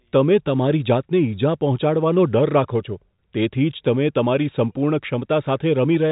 તમે તમારી જાતને ઇજા પહોંચવાનો ડર રાખો છો, તેથી જ તમે તમારી સંપૂર્ણ ક્ષમતા સાથે રમી